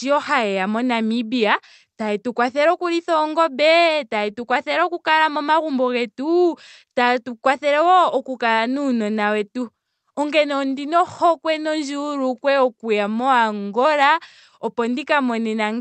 yo hayeya mo namibia tayetu kwathele okulitha oongombe. tayetu kwathele oku kala momagumbo getu. tayetu kwathele wo oku kala nuunona wetu. Onkene ondina ohokwe nondjuulukwe okuya mo angola opo ndika mone